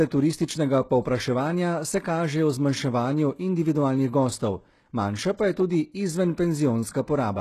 turističnega povpraševanja se kažejo v zmanjševanju individualnih gostov, manjša pa je tudi izvenpenzionska poraba.